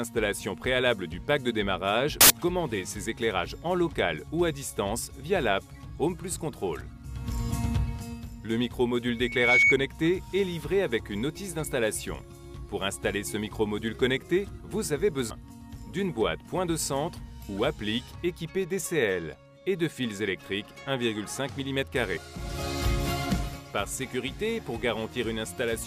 l'installation préalable du pack de démarrage pour commander ses éclairages en local ou à distance via l'app Home Plus Control. Le micro-module d'éclairage connecté est livré avec une notice d'installation. Pour installer ce micro-module connecté, vous avez besoin d'une boîte point de centre ou applique équipée DCL et de fils électriques 1,5 mm par sécurité, pour garantir une installation